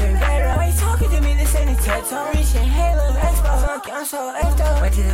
her bedrock. Why you talking to me? This ain't a touch. I'm reaching halo, Xbox monkey. I'm so effed Went to the